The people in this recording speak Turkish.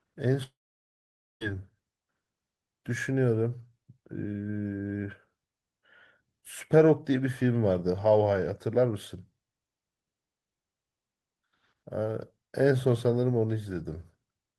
En film. Düşünüyorum. Ee, Süper Ok diye bir film vardı. How High hatırlar mısın? Ha, en son sanırım onu izledim.